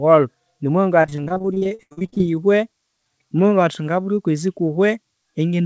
mwigholho. Namuwngabugha ghuthi ngabulye ewiki yihwe, namungabugha ghuthi ngabulye okwezi kuhwe,